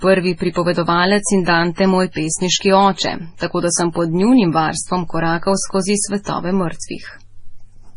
prvi pripovedovalec in Dante moj pesniški oče, tako da sem pod njunim varstvom korakal skozi svetove mrtvih.